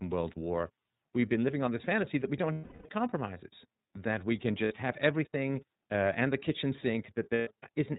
World War, we've been living on this fantasy that we don't compromises that we can just have everything uh, and the kitchen sink that isn't